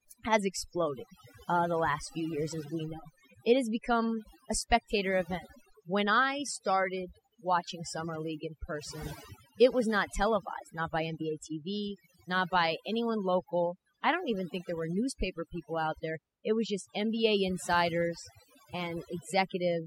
has exploded uh, the last few years, as we know. It has become a spectator event. When I started watching Summer League in person, it was not televised, not by NBA TV, not by anyone local. I don't even think there were newspaper people out there. It was just NBA insiders and executives